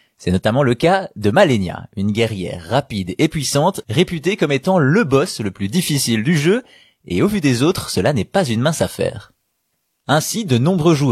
C'est notamment le cas de Malenia, une guerrière rapide et puissante, réputée comme étant le boss le plus difficile du jeu, et au vu des autres, cela n'est pas une mince affaire. Ainsi, de nombreux joueurs